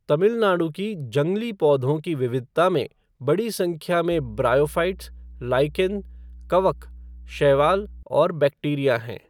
तमिलनाडु की जंगली पौधों की विविधता में बड़ी संख्या में ब्रायोफ़ाइट्स, लाइकेन, कवक, शैवाल और बैक्टीरिया हैं।